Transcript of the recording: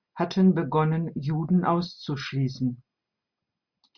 hatten begonnen, Juden auszuschließen.